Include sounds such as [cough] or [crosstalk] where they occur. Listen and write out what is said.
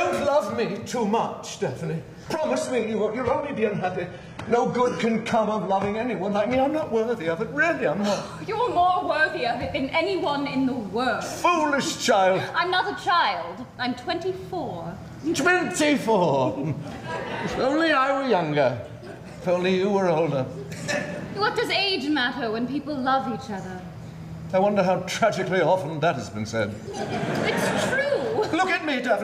Don't love me too much, Daphne. Promise me you won't. You'll only be unhappy. No good can come of loving anyone like me. I'm not worthy of it. Really, I'm not. [sighs] You're more worthy of it than anyone in the world. Foolish child. I'm not a child. I'm 24. 24? if only I were younger. If only you were older. What does age matter when people love each other? I wonder how tragically often that has been said. It's true. Look at me, Daphne,